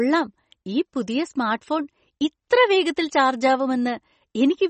കൊള്ളാം, ഈ പുതിയ സ്‌മാർട്ട്‌ഫോൺ ഇത്ര വേഗത്തിൽ ചാർജ് ആവുമെന്ന് എനിക്ക്